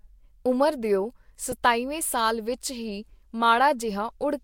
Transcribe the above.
ਉਮਰ ਦਿਓ ਸਤਾਈਵੇਂ ਸਾਲ ਵਿਚ ਹੀ ਮਾੜਾ ਜਿਹਾ ਉੜ